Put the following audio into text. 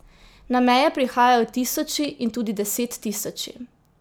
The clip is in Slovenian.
Na meje prihajajo tisoči in tudi desettisoči.